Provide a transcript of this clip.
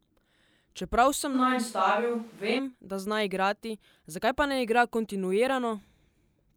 Čeprav sem nanj stavil, vem, da zna igrati, zakaj pa ne igra kontinuirano?